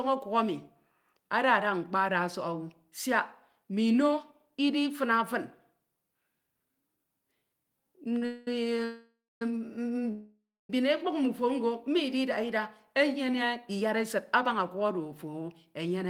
ọkuk emi adada mkpa ada ọsok owu, siak mmiino idifana fin mbin ekpuk mmfo mko mmo ididahaida enyene iyadesid ebaña ọkuk oro ofo enyenede,